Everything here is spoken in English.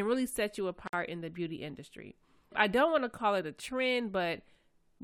really set you apart in the beauty industry. I don't want to call it a trend, but